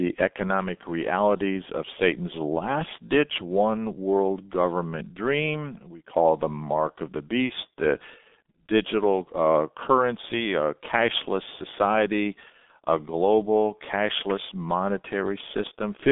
the economic realities of Satan's last ditch one world government dream, we call the mark of the beast, the digital uh, currency, a cashless society, a global cashless monetary system.